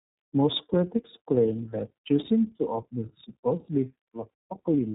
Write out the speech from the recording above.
Most critics claim that choosing two of the supposedly vocally